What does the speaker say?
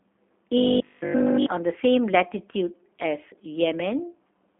is Burundi on the same latitude as Yemen